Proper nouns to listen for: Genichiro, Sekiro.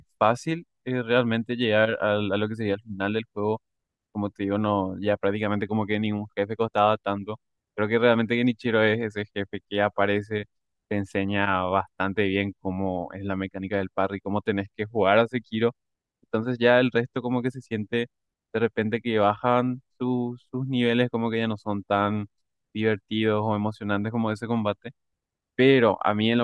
fácil eh, realmente llegar al- a lo que sería el final del juego como te digo, no, ya prácticamente como que ningún jefe costaba tanto. Creo que realmente Genichiro es ese jefe que aparece, te enseña bastante bien cómo es la mecánica del parry, cómo tenés que jugar a Sekiro. Entonces ya el resto como que se siente de repente que bajan sus sus niveles, como que ya no son tan divertidos o emocionantes como ese combate. Pero a mí en lo